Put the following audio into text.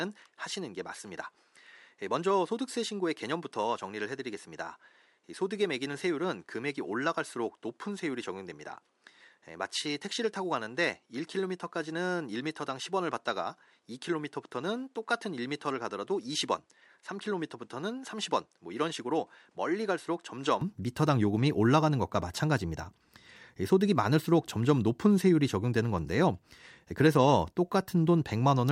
하시는 게 맞습니다. 예, 먼저 소득세 신고의 개념부터 정리를 해드리겠습니다. 소득에 매기는 세율은 금액이 올라갈수록 높은 세율이 적용됩니다. 예, 마치 택시를 타고 가는데 1km까지는 1m당 10원을 받다가 2km부터는 똑같은 1m를 가더라도 20원, 3km부터는 30원, 뭐 이런 식으로 멀리 갈수록 점점 미터당 요금이 올라가는 것과 마찬가지입니다. 소득이 많을수록 점점 높은 세율이 적용되는 건데요. 예, 그래서 똑같은 돈 100만 원을